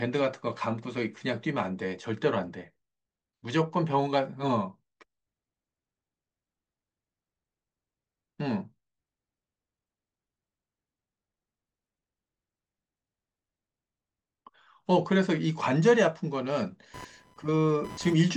밴드 같은 거 감고서 그냥 뛰면 안 돼. 절대로 안 돼. 무조건 병원 가, 어, 응. 어, 그래서 이 관절이 아픈 거는 그 지금 일주일